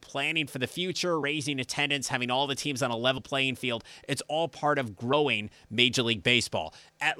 planning for the future, raising attendance, having all the teams on a level playing field. It's all part of growing Major League Baseball. At